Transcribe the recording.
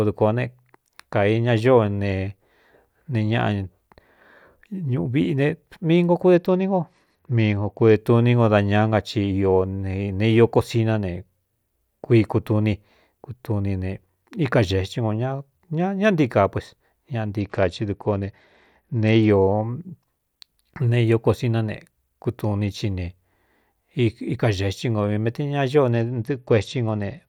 duko o né kāiña ñóó ne ne ñꞌ ñuꞌuviꞌi ne mii nkoo kude tuní nko mii nkoo kude tuní ngo da ñaá nga ci ne io ko siná ne kui kutuní kutni ne íka gētí no ña ntíí ka pues ñaꞌa ntika i duko ne ne i ne īo kosiná ne kutuní i ne ika getí ngo mete ña ñóó ne ntɨꞌɨ kuētí ngo ne